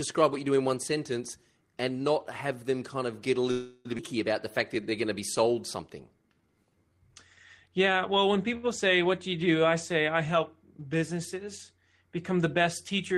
describe what you do in one sentence? and not have them kind of get a little icky about the fact that they're going to be sold something? Yeah, well, when people say, What do you do? I say, I help businesses become the best teachers